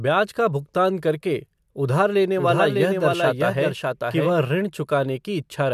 ब्याज का भुगतान करके, उधार लेने वाला यह दर्शाता है कि वह ऋण चुकाने की इच्छा